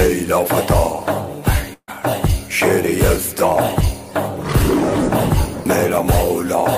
hater, hater, hater, hater,